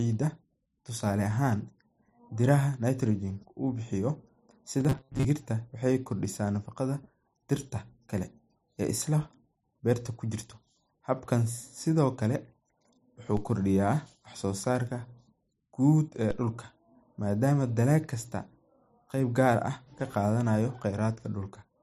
ciid ah, tusaale ahan biraha nitrogen u bihiyo sidha digirta waxay kordisa nafagada diirta kale ee isla bertu kujirto, sidhokale wuxu kordiya wax sosarka guud ee dulka, maadamu dalaq kasta qeeb gaar ah kagadanayo qeratka dulka,